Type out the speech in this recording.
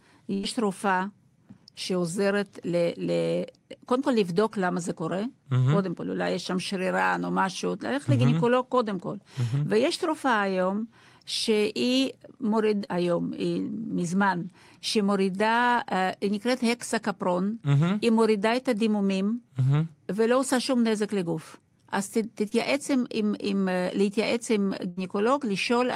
יש רופאה שעוזרת ל... ל... קודם כל לבדוק למה זה קורה, mm-hmm. קודם כל, אולי יש שם שרירן או משהו, ללכת mm-hmm. לגינקולוג קודם כל. Mm-hmm. ויש תרופה היום שהיא מוריד, היום, היא מזמן, שמורידה, אה, היא נקראת הקסקפרון, mm-hmm. היא מורידה את הדימומים mm-hmm. ולא עושה שום נזק לגוף. אז תתייעץ עם, עם, עם, אה, להתייעץ עם גינקולוג, לשאול